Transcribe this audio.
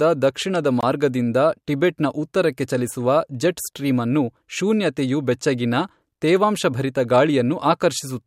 ದಕ್ಷಿಣದ ಮಾರ್ಗದಿಂದ ಟಿಬೆಟ್ನ ಉತ್ತರಕ್ಕೆ ಚಲಿಸುವ ಜೆಟ್ ಸ್ಟ್ರೀಮ್ ಅನ್ನು ಶೂನ್ಯತೆಯು ಬೆಚ್ಚಗಿನ, ತೇವಾಂಶಭರಿತ ಗಾಳಿಯನ್ನು ಆಕರ್ಷಿಸುತ್ತದೆ.